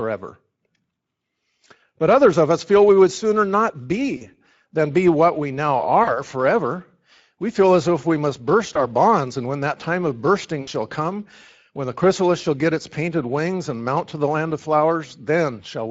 forever. But others of us feel we would sooner not be than be what we now are forever. We feel as if we must burst our bonds, and when that time of bursting shall come, when the chrysalis shall get its painted wings and mount to the land of flowers, then shall